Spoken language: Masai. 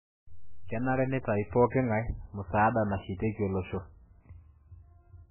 Kenare nitau pooki ng'ae musaada nashetieki olosho